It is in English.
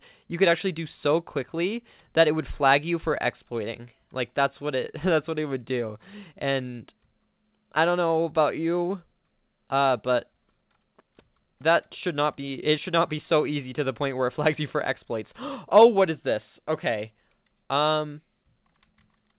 you could actually do so quickly that it would flag you for exploiting. Like, that's what it, that's what it would do. And I don't know about you, uh, but that should not be, it should not be so easy to the point where it flags you for exploits. oh, what is this? Okay. Um,